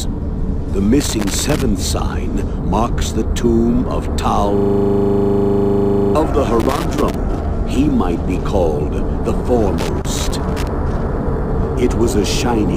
The missing seventh sign marks the tomb of Tal Of the Horadrim, he might be called the foremost. It was a shining